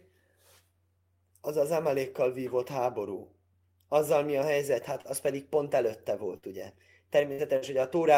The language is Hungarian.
az az emelékkal vívott háború. Azzal mi a helyzet? Hát az pedig pont előtte volt, ugye. Természetes, hogy a